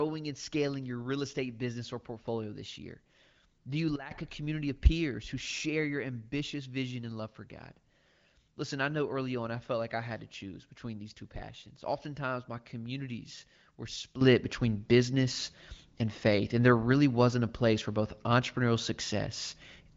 growing and scaling your real estate business or portfolio this year? Do you lack a community of peers who share your ambitious vision and love for God? Listen, I know early on I felt like I had to choose between these two passions. Oftentimes my communities were split between business and faith, and there really wasn't a place for both entrepreneurial success